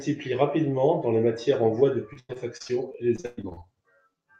multiplient rapidement dans les matières en voie de putréfaction et les aliments.